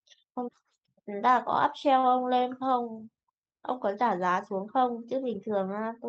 Không, là có upsell ông lên không? Ông có trả giá xuống không? Chứ bình thường á,